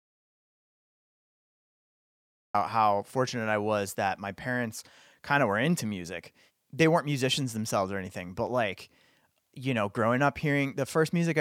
about how fortunate I was that my parents kind of were into music. They weren't musicians themselves or anything, but like, you know, growing up hearing the first music I